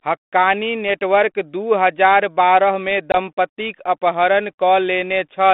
Haqqani network दू हजार बारहमे दम्पतिक अपहरण कऽ लेने छल,